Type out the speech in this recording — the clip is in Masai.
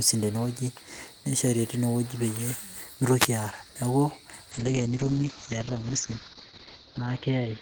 inguesi teneweji, neishori teineweji peyie pemeitoki aarr naaku enetumi ieta enguesi naa keyei